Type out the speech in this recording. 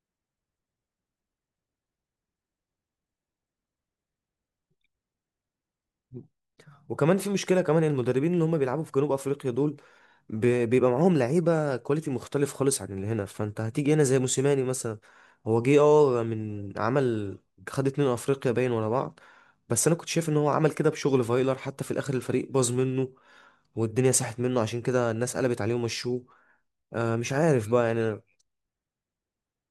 وكمان في مشكله كمان المدربين اللي هم بيلعبوا في جنوب افريقيا دول ب- بيبقى معاهم لعيبه كواليتي مختلف خالص عن اللي هنا فانت هتيجي هنا زي موسيماني مثلا هو جه اه من عمل خد اتنين افريقيا باين ورا بعض بس انا كنت شايف ان هو عمل كده بشغل فايلر حتى في الاخر الفريق باظ منه والدنيا ساحت منه عشان كده الناس قلبت عليه ومشوه آه مش عارف بقى يعني